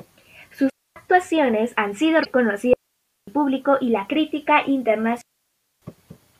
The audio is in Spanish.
Sus actuaciones han sido reconocidas el público y la crítica internacional.